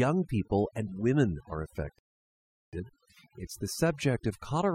young people and women are affected. It's the subject of